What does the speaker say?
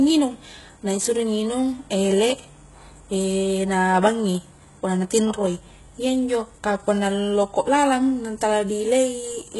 nginung, na suro nginung ele, nah bangi punna natinroi, iyanjo ka punna loko lalang nah tala di ilei